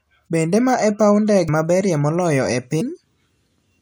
Bende ma e paw ndege maberie moloyo e piny?